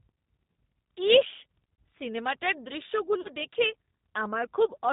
ইসস! সিনেমাটার দৃশ্যগুলো দেখে আমার খুব